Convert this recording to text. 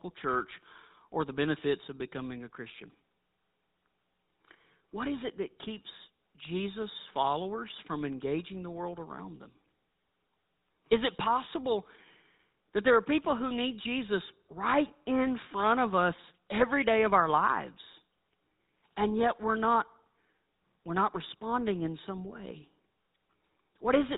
church or the benefits of becoming a Christian. What is it that keeps Jesus' followers from engaging the world around them? Is it possible that there are people who need Jesus right in front of us every day of our lives, and yet we're not, we're not responding in some way? What is it